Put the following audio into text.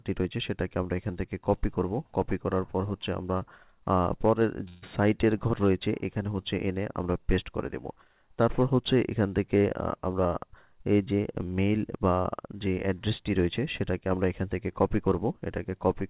রয়েছে সেটাকে আমরা এখান থেকে কপি করব কপি করার পর হচ্ছে আমরা পরের যে সাইটের ঘর রয়েছে এখানে হচ্ছে এনে আমরা পেস্ট করে দেব তারপর হচ্ছে এখান থেকে আমরা এই যে মেইল বা যে অ্যাড্রেসটি রয়েছে সেটাকে আমরা এখান থেকে কপি করব এটাকে কপি